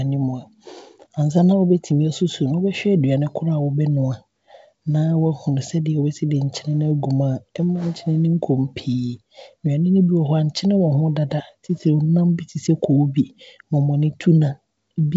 die mu a, ansa na wobɛtumi aasusu no, wobɛhwɛ aduane korɔ a woobɛnoa na waahunu sɛdea wobɛsi aayɛ de nkyene no aagu mu a,ɛmma nkyene no nkɔ mu pii. Nnuane no bi wɔ hɔ a nkyene wɔ mu dada, nnam bi te sɛ koobi, tuna,